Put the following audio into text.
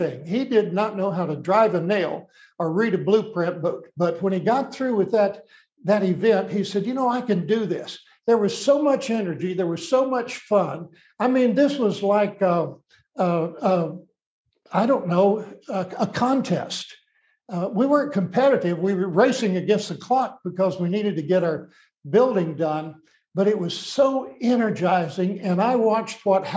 He did not know how to drive a nail or read a blueprint book. But when he got through with that that event, he said, "You know, I can do this." There was so much energy. There was so much fun. I mean, this was like uh, uh, uh, I don't know a, a contest uh, we weren't competitive. We were racing against the clock because we needed to get our building done. But it was so energizing. And I watched what